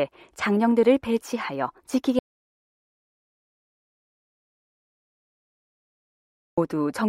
장령들을 배치하여 지키게 모두